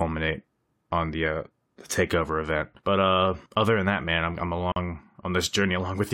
culminate on the uh, takeover event. But uh, other than that, man, I'm, I'm along on this journey along with